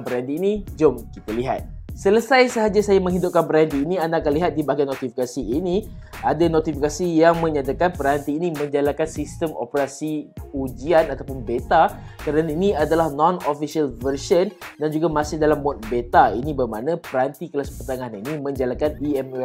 brand ini? Jom kita lihat. Selesai sahaja saya menghidupkan peranti ini, anda akan lihat di bahagian notifikasi ini ada notifikasi yang menyatakan peranti ini menjalankan sistem operasi ujian ataupun beta kerana ini adalah non-official version dan juga masih dalam mode beta. Ini bermakna peranti kelas pertengahan ini menjalankan EMUI